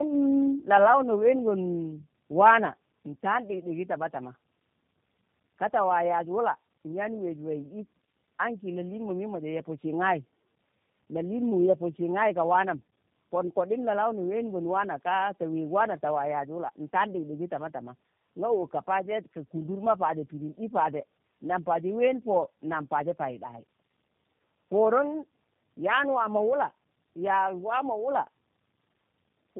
la launo weengon wạana, ntạan ɗikdigi, tama tama, ka ta waa yaaz wula. nyaan weez waiz ik anki la liinmu mimoje yepudsin gại, lali̱inmu yapudsin gai ga wannam, Pon koɗim la launo weengom wạana, ka ta weeg wạana tạ waa yaaz wula ntạan ɗikdigi tama tama, nga ọo ka Paaj yat ka kundur ma Paje Pidin ɗi Paje nam Paje Ween Pọo, nam Paje Paiɗai. Pu̱dun yạan waa mo wula, yaag waa mo wula